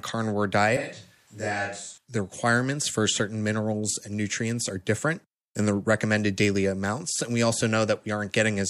carnivore diet that the requirements for certain minerals and nutrients are different than the recommended daily amounts. And we also know that we aren't getting as